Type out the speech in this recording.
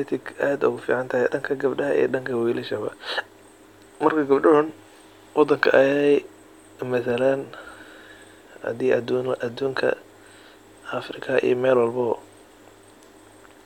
aad ogufican tahay danka gabdaha marka gabdahan wadanka ayey matalan afrika iyo